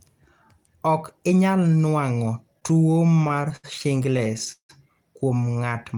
ok inyal nuang'o tuwo mar shingles kuom ng'at